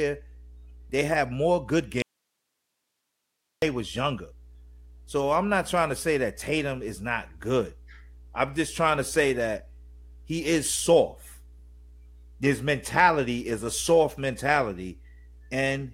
they had more good games they was younger. So I'm not trying to say that Tatum is not good. I'm just trying to say that he is soft. His mentality is a soft mentality, and